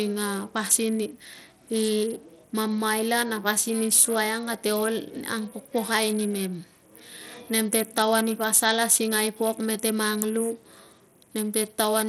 a pasin i mamaila na pasin i suai ang kate ol angpokpokai nimem. Nem te taoa ni pasal a singai pok mete mang lu, nemte taoa